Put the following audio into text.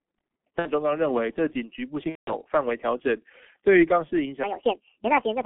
但中钢认为，这仅局部性小范围调整，对于钢市影响有限。袁纳奇研究